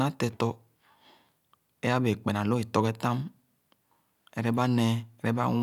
tetɔ é abẽẽ kpena-loo é tɔghe tam ereba nẽẽ, ereba